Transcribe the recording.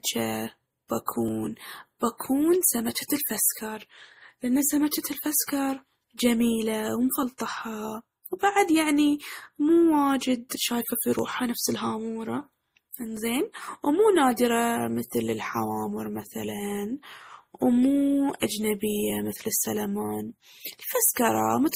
سمجة بكون؟ بكون سمجة الفسكر. لأن سمجة الفسكرجميلة ومفلطحة وبعد يعني مو واجد شايفة في روحها نفس الهامورة. انزين ومو نادرة مثل الحوامر مثلاً، ومو أجنبية مثل السلمون، الفسكرة